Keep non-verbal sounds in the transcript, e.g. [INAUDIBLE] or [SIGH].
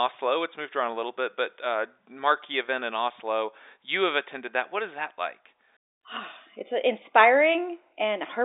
Oslo. It's moved around a little bit, but uh, marquee event in Oslo. You have attended that. What is that like? [SIGHS] It's uh, inspiring and